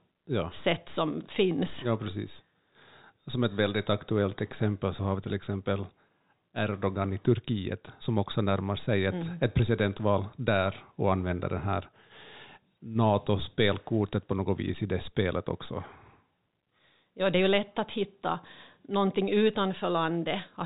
sätt som finns. Ja, precis. Som ett väldigt aktuellt exempel så har vi till exempel Erdogan i Turkiet som också närmar sig ett, mm. ett presidentval där och använder det här NATO-spelkortet på något vis i det spelet också. Ja, det är ju lätt att hitta någonting utanför landet att